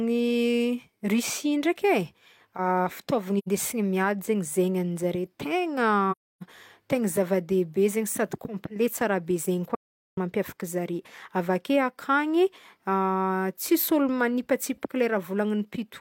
Agny Russie ndraiky e, fitaovagny hindesigny miady zegny zegny aminjare tegna tegny zava-dehibe zegny sady complet tsara be zegny koa mampiavaky zare, avake akagny tsisy olo mampimpatsipaky le raha volagnign'ny mpitondra